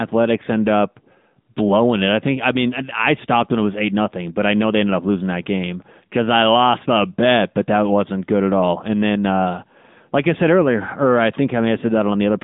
Athletics end up blowing it. I think. I mean, I stopped when it was eight nothing, but I know they ended up losing that game because I lost the bet. But that wasn't good at all. And then, uh, like I said earlier, or I think I may have said that on the other